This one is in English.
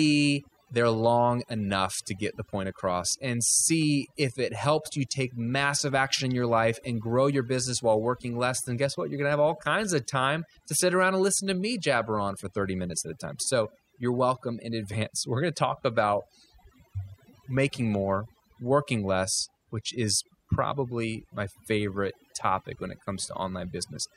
B, they're long enough to get the point across. And C, if it helps you take massive action in your life and grow your business while working less, then guess what? You're going to have all kinds of time to sit around and listen to me jabber on for 30 minutes at a time. So you're welcome in advance. We're going to talk about making more, working less, which is probably my favorite topic when it comes to online business.